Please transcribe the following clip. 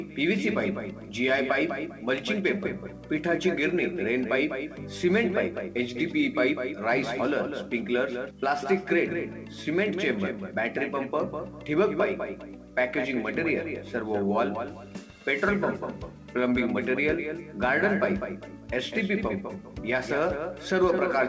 PVC pipe G I pipe mulching paper पिठाची गिरणी rain pipe cement pipe P pipe rice huller sprinkler plastic crate cement chamber battery pump ठिबक pipe packaging material सर्व valve petrol pump plumbing material garden pipe STP pump यासह सर्व प्रकारचे